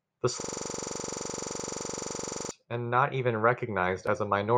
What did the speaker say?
The slav and not even recognised as a